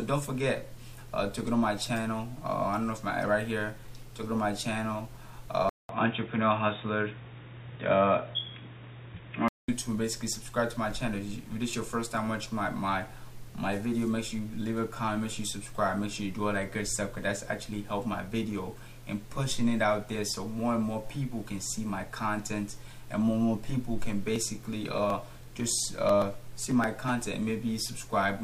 don't forget uh, to go to my channel. Uh, I don't know if my right here. To go to my channel, uh, Intrapreneur Hustler. Uh, on YouTube, basically subscribe to my channel. If this is your first time watching my my my video make sure you leave a comment make sure you subscribe make sure you do all that good stuff because that's actually helped my video and pushing it out there so more and more people can see my content and more and more people can basically uh just uh see my content and maybe subscribe